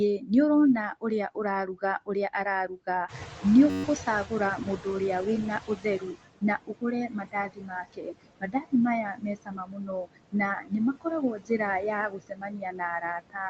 nĩũrona ũrĩa ũraruga ũrĩa araruga, nĩũgũcagũra mũndũ ũrĩa wĩ na ũtheru na ũgũre mandathi make. Mandathi maya mecama mũno, na nĩmakoragwo njĩra ya gũcemania na arata kana